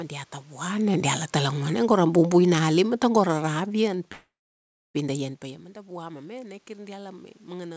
diata vua na. Dia la talanguane go ra bubui na lima tago ra ravian pi da ian paia ma a vua mame na kir diala mai, mangana gugu upi na.